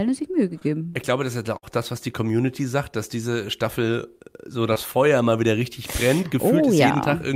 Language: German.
Island sich Mühe gegeben. Ich glaube, das ist ja auch das, was die Community sagt, dass diese Staffel äh, so das Feuer mal wieder richtig brennt. Gefühlt oh, ist ja. jeden Tag